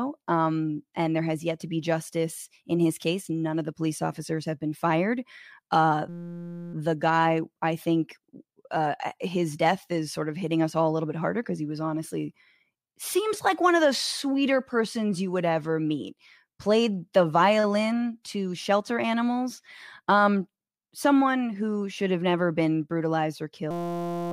um, and there has yet to be justice in his case. None of the police officers have been fired. Uh, the guy, I think, uh, his death is sort of hitting us all a little bit harder because he was honestly seems like one of the sweeter persons you would ever meet. Played the violin to shelter animals, um, someone who should have never been brutalized or